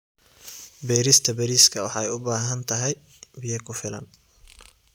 Beerista bariiska waxay u baahan tahay biyo ku filan.